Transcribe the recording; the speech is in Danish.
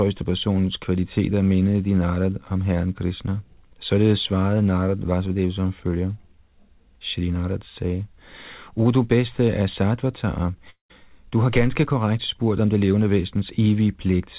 højeste personens kvaliteter, mindede de Narad om Herren Krishna. Således svarede Narad Vasudeva som følger. Shri Narad sagde, O du bedste af Sattvatara, du har ganske korrekt spurgt om det levende væsens evige pligt